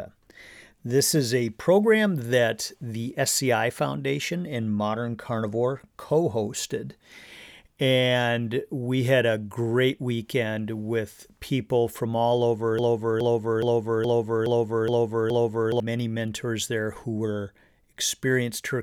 This is a program that the SCI Foundation and Modern Carnivore co hosted, and we had a great weekend with people from all over many mentors there who were experienced turkey